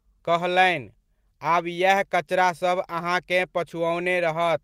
कहलनि, आब येह कचरासब अहाँकेँ पछुओने रहत।